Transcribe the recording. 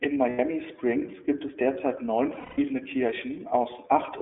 In Miami Springs gibt es derzeit neun verschiedene Kirchen aus acht